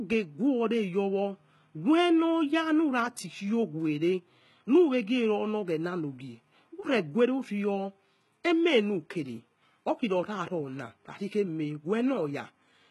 oghegorie yowd wend réti bhiwione nuwegieronoghenstrogie mureguerénurie emieninikere orarons rairieme wenoyairoro